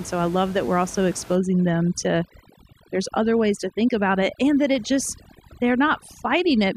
so I love that we're also exposing them to there's other ways to think about it, and that it just they're not fighting it